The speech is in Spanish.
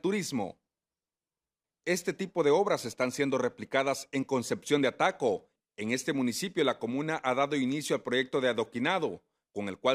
turismo. Este tipo de obras están siendo replicadas en Concepción de Ataco en este municipio, la comuna ha dado inicio al proyecto de adoquinado, con el cual